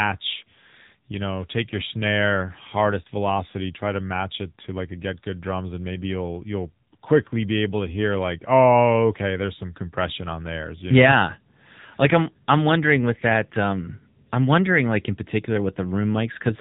match you know take your snare hardest velocity try to match it to like a get good drums and maybe you'll you'll quickly be able to hear like oh okay there's some compression on theirs you know? yeah like i'm i'm wondering with that um I'm wondering, like in particular, with the room mics, because the